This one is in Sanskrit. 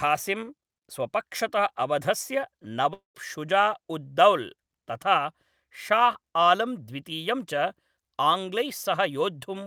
खासिम् स्वपक्षतः अवधस्य नवाब् शुजा उद् दौल् तथा शाह् आलम् द्वितीयं च आङ्ग्लैः सह योद्धुं